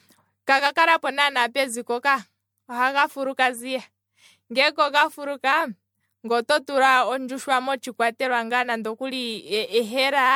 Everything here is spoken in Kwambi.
kaga kalapo naana uunene peziko ka, ngeenge oga fuluka ngwee oto tula ondjushwa motshikwatelwa, nande ehela